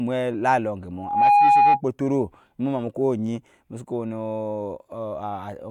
mwe la alɔ mu eŋge mu amma seke she ŋke kpɔtɔrɔɔ mu ma muku nyi musu ku we nu